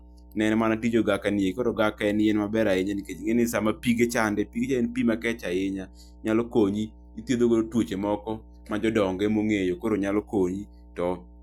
ni en mana tij ogaka ni eri koro ogaka ni en yien ma ber ahinya nikech ing'e ni sa pige chande, pig ni en pi makech ainya nyalo konyi ti ithiedho godo twoche moko ma jodongo ema ong'eyo koro nyalo konyi ti